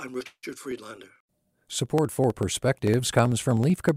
I'm Richard Friedlander. Support for Perspectives comes from Lieff